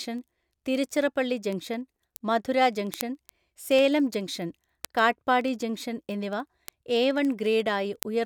Tiruchirappalli junction, Madurai junction, Salem junction, Katpadi junction എന്നിവ A one‍ ഗ്രേഡായി